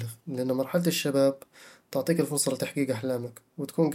لأن مرحلة الشباب تعطيك الفرصة لتحقيق أحلامك، وتكون